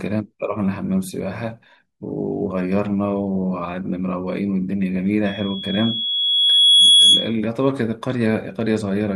الكلام رحنا حمام سباحة وغيرنا وقعدنا مروقين والدنيا جميلة حلو الكلام ال- ال- يعتبر كانت قرية قرية صغيرة